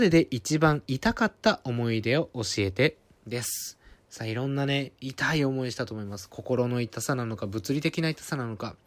でで一番痛かった思い出を教えてです。さあ、いろんなね、痛い思いしたと思います。心の痛さなのか、物理的な痛さなのか、